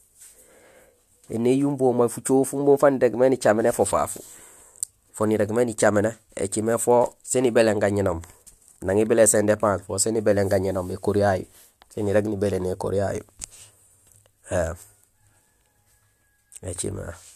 éné yumboom may fucoho fumboom faan nirégmé nicaméné fo fafu. Fo nirégmé nicaméné écimé fo sén ibéléén géñénoom, nang ibilé éséén dépense, fo sén ibéléén gañénoom, nékori yayu sén irég nébéléné ékori yayu éém, écimé